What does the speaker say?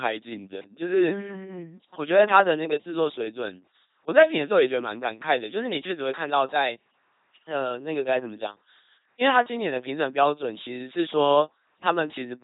海竞争，就是嗯嗯嗯，我觉得他的那个制作水准，我在评的时候也觉得蛮感慨的。就是你确实会看到，在呃那个该怎么讲？因为他今年的评审标准其实是说，他们其实不